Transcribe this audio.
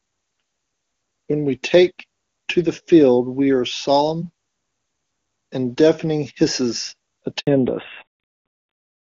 When we take to the field we are solemn and deafening hisses attend us.